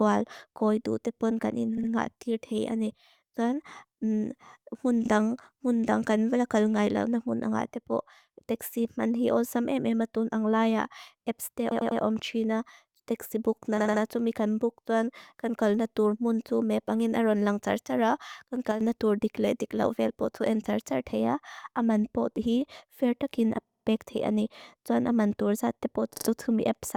kwal koi duute pon kan in ngatir thea ani. Tsoan mun dang kan vela kal ngay lau na mun angate po. Teksi man hi ol sam em ema tun ang laya. Epste om tsuina teksi buk na tsu mi kan buk tsoan. Kan kal natur mun tsu me pangin aron lang tsar tsara. Kan kal natur dik le dik lau vel po tsu en tsar tsar thea. Aman pod hi fer takin apek thea ani. Tsoan aman torsa te pod tsu tsu mi epsa